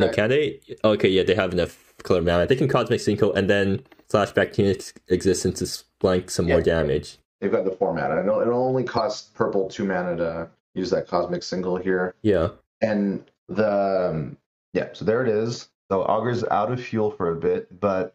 no, can they? Okay, yeah, they have enough color mana. They can cosmic sinkhole and then slash back to existence to blank some yeah, more damage. They've got the four mana. It'll, it'll only cost purple two mana to use that cosmic sinkhole here. Yeah. And the um, yeah, so there it is. So augur's out of fuel for a bit, but